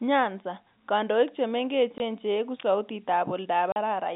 Nyanza: Kandoik chemengech cheegu sautiit ap oldoap araraita